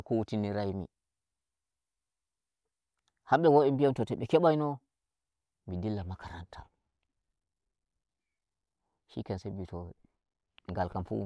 kutini raimi. Hambe bo be nbi yam to be kebai no mi dilla makaranta. Shike nan sai mbimi to ngal kam fu